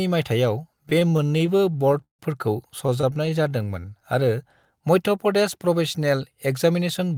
मायथाइयाव, बे मोन्नैबो ब'र्डफोरखौ सरजाबनाय जादोंमोन आरो मध्य प्रदेश प्रफेशनेल इग्जामिनेशन